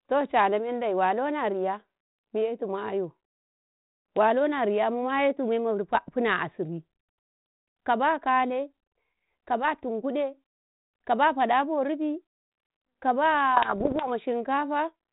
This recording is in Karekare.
﻿To cana mendai waloma ariya mu'etumaya, walona ariya mu mayetu memma rufa funa asi kaba kale, kaba tunkude kaba faɗa bo ribii, kaba bugu ma shinkafa